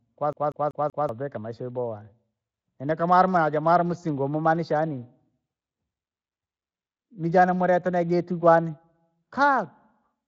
kwanza ukavika maisha yabowa. Nenda kamwarume aja mwarimusingo womumanisha yaani. Nijana muleta niije tigwani, kaa,